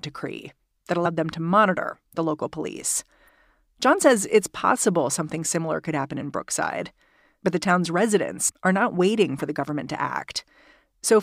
decree that allowed them to monitor the local police. John says it's possible something similar could happen in Brookside, but the town's residents are not waiting for the government to act. So